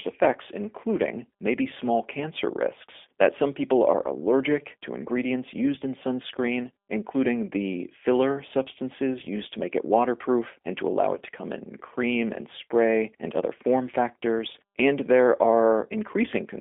effects, including maybe small cancer risks, that some people are allergic to ingredients used in sunscreen, including the filler substances used to make it waterproof and to allow it to come in cream and spray and other form factors. And there are increasing